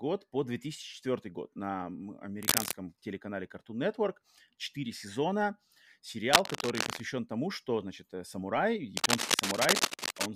год по 2004 год на американском телеканале Cartoon Network. Четыре сезона. Сериал, который посвящен тому, что, значит, э, самурай, японский самурай он,